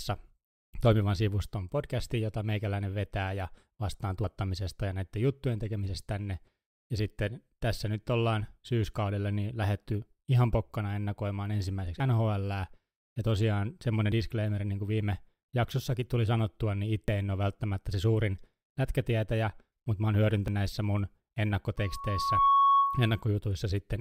toimivan sivuston podcasti, jota meikäläinen vetää ja vastaan tuottamisesta ja näiden juttujen tekemisestä tänne. Ja sitten tässä nyt ollaan syyskaudella niin lähetty ihan pokkana ennakoimaan ensimmäiseksi NHL. Ja tosiaan semmoinen disclaimer, niin kuin viime jaksossakin tuli sanottua, niin itse en ole välttämättä se suurin lätkätietäjä, mutta mä oon hyödyntänyt näissä mun ennakkoteksteissä, ennakkojutuissa sitten